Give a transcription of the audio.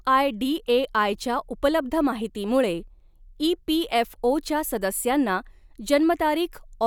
UIDAI च्या उपलब्ध माहितीमुळे इपीएफओच्या सदस्यांना जन्मतारीख